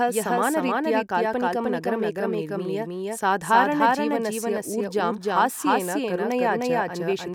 यः समानरीत्या काल्पनिकं नगरमेकं निर्मीय साधारणजीवनस्य ऊर्जां हास्येन करुणया च